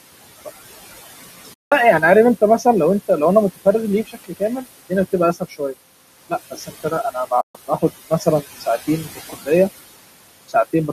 لا يعني عارف انت مثلا لو انت لو انا متفرغ ليه بشكل كامل الدنيا بتبقى اسهل شويه لا بس انت لا انا ب- باخد مثلا ساعتين بالكليه ساعتين